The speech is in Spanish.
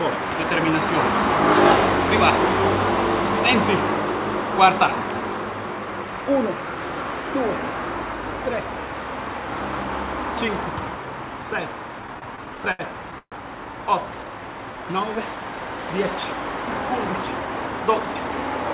Forza, determinación. Si sí va. 20. Cuarta. 1, 2, 3, 5, 6, 7, 8, 9. 10, 11, 12,